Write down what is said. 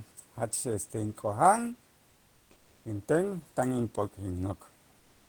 jach k'ojan inten tan inp'o' innok',